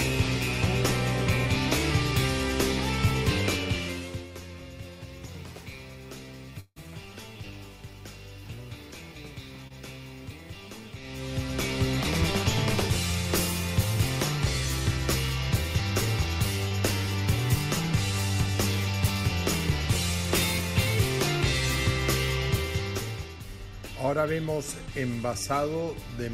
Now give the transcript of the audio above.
Ahora vemos envasado de